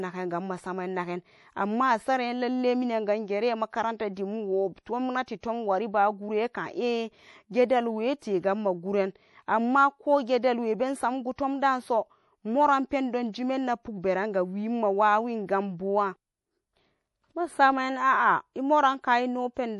nagangano masamen nagen amma asaren lallai minanga minen gere makaranta dim iwo gwamnati tumwari bagureka eh gyadalwetegan maguren, amma ko gyadalwe be isam gud tumdasa moran pendon jimen na pogberenga we mawawin gam bowan masamen a'a imorenka ino pendon